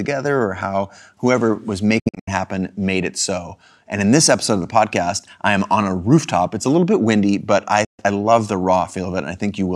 together or how whoever was making it happen made it so. And in this episode of the podcast, I am on a rooftop. It's a little bit windy, but I, I love the raw feel of it, and I think you will